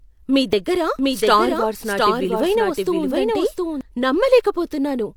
మీ దగ్గర Star Wars నాటి విలువైన వస్తువు ఉందంటే నమ్మలేకపోతున్నాను.